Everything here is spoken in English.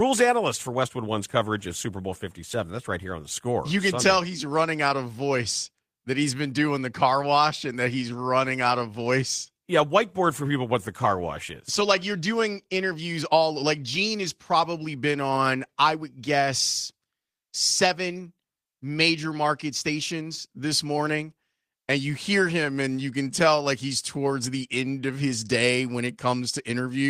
rules analyst for Westwood One's coverage of Super Bowl 57. That's right here on the score. You can Sunday. tell he's running out of voice, that he's been doing the car wash and that he's running out of voice. Yeah, whiteboard for people what the car wash is. So, like, you're doing interviews all, like, Gene has probably been on, I would guess, seven major market stations this morning and you hear him and you can tell like he's towards the end of his day when it comes to interviews.